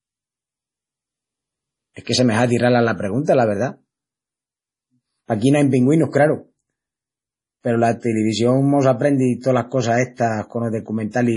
Es que se me hazi rala la pregunta, la verdá. Paquí no ain pingüinus, craru, peru la telivisión mos aprendi tolas cosas estas conos decumentalis